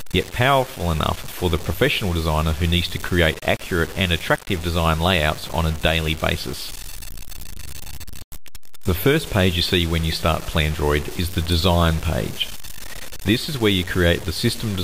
yet powerful enough for the professional designer who needs to create accurate and attractive design layouts on a daily basis. The first page you see when you start Plandroid is the design page. This is where you create the system